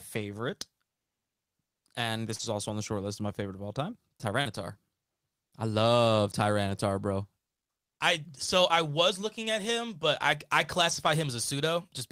favorite, and this is also on the short list of my favorite of all time, Tyranitar. I love Tyranitar, bro. I so I was looking at him, but I I classify him as a pseudo just